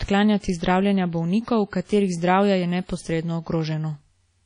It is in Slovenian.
odklanjati zdravljenja bolnikov, katerih zdravje je neposredno ogroženo.